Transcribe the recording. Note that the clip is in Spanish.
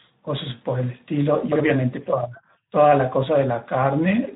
cosas por el estilo, y obviamente toda, toda la cosa de la carne,